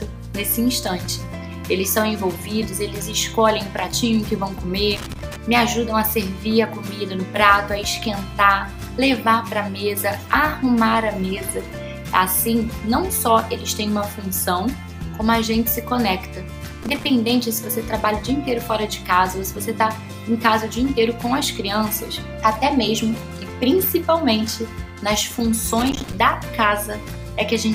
nesse instante. Eles são envolvidos, eles escolhem o pratinho que vão comer, me ajudam a servir a comida no prato, a esquentar, levar para a mesa, arrumar a mesa. Assim, não só eles têm uma função, como a gente se conecta. Independente se você trabalha o dia inteiro fora de casa ou se você está em casa o dia inteiro com as crianças, até mesmo e principalmente nas funções da casa é que a gente